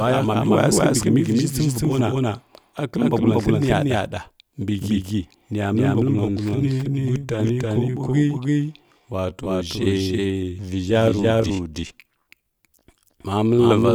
baya ha ma mə waya səghə mbə hiy nya məlli nbwagola thiləni nya da mbi hiy nya məllə mbwa gulla thlənə gutanə ko mukə shiə vəʃharu də ma malləva